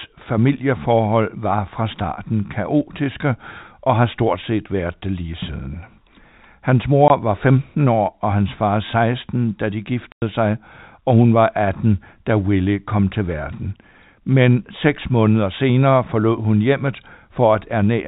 familieforhold var fra starten kaotiske og har stort set været det lige siden. Hans mor var 15 år og hans far 16, da de giftede sig, og hun var 18, da Willie kom til verden men seks måneder senere forlod hun hjemmet for at ernære